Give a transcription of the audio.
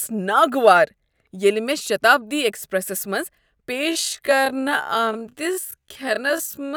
ناگوار ییٚلہ مےٚ شتابدی ایکسپریسس منٛز پیش کرنہٕ آمتس کھینس